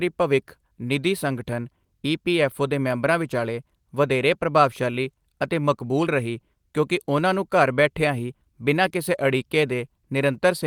ਭਵਿੱਖ ਨਿਧੀ ਸੰਗਠਨ ਈਪੀਐੱਫ਼ਓ ਦੇ ਮੈਂਬਰਾਂ ਵਿਚਾਲੇ ਵਧੇਰੇ ਪ੍ਰਭਾਵਸ਼ਾਲੀ ਅਤੇ ਮਕਬੂਲ ਰਹੀ ਕਿਉਂਕਿ ਉਨ੍ਹਾਂ ਨੂੰ ਘਰ ਬੈਠਿਆਂ ਹੀ ਬਿਨਾ ਕਿਸੇ ਅੜਿੱਕੇ ਦੇ ਨਿਰੰਤਰ